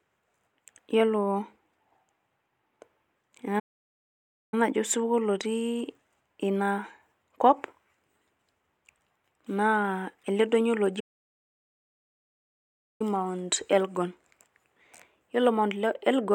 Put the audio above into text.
Yiolo ena naji osupuko lotii ina kop naa ele donyio loji Mount Elgon .yiolo Mount Elgon